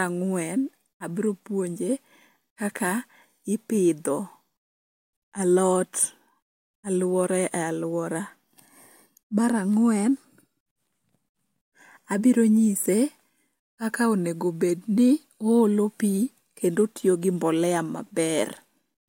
ang'wen abropuonje kaka, ipidho alot, aluore e aluora. mar ang'wen abiro nyise kaka onego bed ni oolo pii kendo otiyo gi mbolea maber